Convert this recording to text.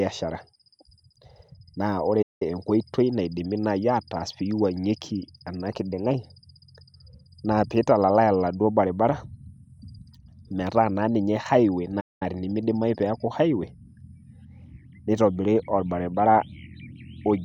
biashara. Naa ore enkoitoi naidim naji ataas pee eiwang'ieki ena kiding'ai, naa pee eitalalai oladuo baribara meta taa ninye highway metaa ninye keidimi pee eaku highway neitobiri olbaribara